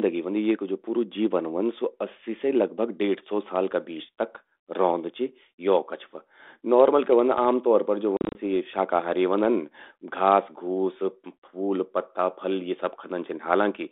जिंदगी ह्वंदि, येकु ज्वो पूरू जीवन ह्वंद, स्वो अस्सी से डेढ़ सौ साल तक रे सकद यौ कछुआ। नॉर्मल क्या व्हंद आमतौर पर ज्वो व्हंद स्वो शाकाहारी व्हंद। घास-घूस, फूल-पत्ता यू सब खंदन छिन। हालांकि,